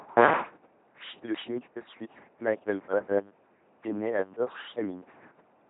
Le chimiste suisse Michael Grätzel est né à Dorfchemnitz.